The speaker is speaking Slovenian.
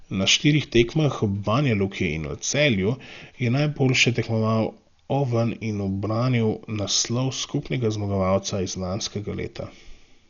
Na štirih tekmah v Banjaluki in v Celju je najboljše tekmoval Oven in ubranil naslov skupnega zmagovalca iz lanskega leta.